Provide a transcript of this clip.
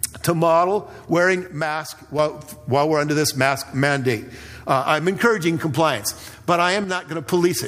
to model wearing masks while, while we're under this mask mandate. Uh, I'm encouraging compliance, but I am not going to police it.